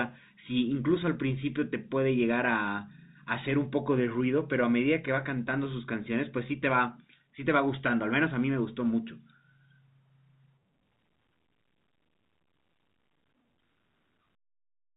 si incluso al principio te puede llegar a, a hacer un poco de ruido, pero a medida que va cantando sus canciones, pues sí te va, sí te va gustando. Al menos a mí me gustó mucho.